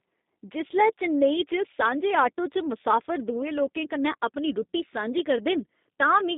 जिसलै चेन्नई च सांझे आटो च मुसाफर दुए लोकें कन्नै रुट्टी सांझी करदे न तां